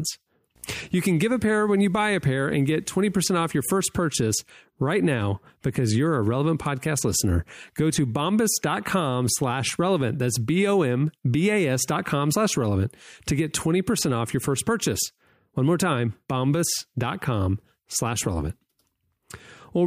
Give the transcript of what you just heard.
You can give a pair when you buy a pair and get 20% off your first purchase right now because you're a relevant podcast listener. Go to bombas.com slash relevant. That's B O M B A S dot com slash relevant to get 20% off your first purchase. One more time, bombas.com slash relevant. Well,